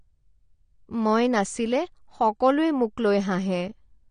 মই নাচিলে সকলোৱে মোক লৈ হাঁহে।